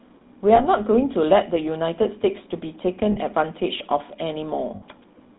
we are not going to let the United States to be taken advantage of any more